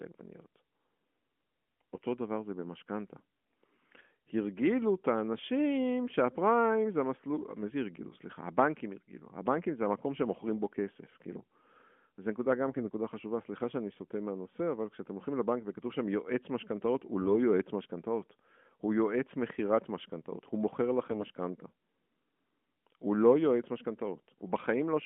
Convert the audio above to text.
עגבניות. אותו דבר זה במשכנתה. הרגילו את האנשים שהפריים זה המסלול, מה זה הרגילו? סליחה, הבנקים הרגילו. הבנקים זה המקום שמוכרים בו כסף, כאילו. וזו נקודה גם כן נקודה חשובה, סליחה שאני סוטה מהנושא, אבל כשאתם הולכים לבנק וכתוב שם יועץ משכנתאות, הוא לא יועץ משכנתאות. הוא יועץ מכירת משכנתאות, הוא מוכר לכם משכנתה. הוא לא יועץ משכנתאות. הוא בחיים לא